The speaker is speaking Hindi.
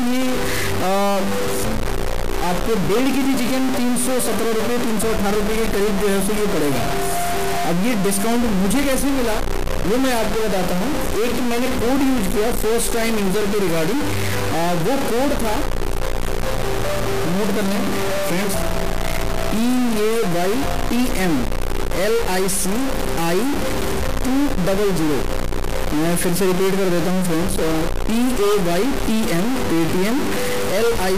ये आ, आपको डेढ़ के जी चिकन तीन सौ सत्रह रुपये तीन सौ अठारह रुपये के करीब जो है सो ये पड़ेगा अब ये डिस्काउंट मुझे कैसे मिला वो मैं आपको बताता हूँ एक मैंने कोड यूज किया फर्स्ट टाइम यूजर के रिगार्डिंग वो कोड था नोट कर लें friends P A Y T M L I C I two double zero मैं फिर से रिपीट कर देता हूँ friends P A Y T M पे टी एम एल आई